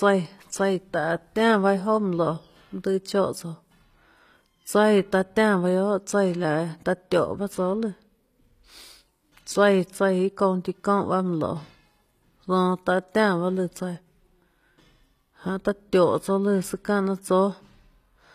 tsaíã tsaíã taã tiánã bahâ iâ jouà manã loê mønâ tøhê choè tsouã tsaíã taã tiánã bahâ guiohà laã taã tióhå paâ tsouã guiohà lùã tsaíã tsaíã taã tiánã iâ çounã taã çoúnhã mønã loê zonãtaã tiánã bahâ lùã tsaíã jáhå taã tióhå tsouã lùã søã çáhã laã tsóâ